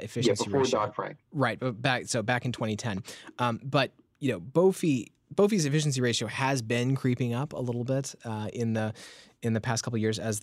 efficiency yeah, before ratio. Dodd Frank, right? Back so back in twenty ten, um, but you know Bofi Bofi's efficiency ratio has been creeping up a little bit uh, in the in the past couple years as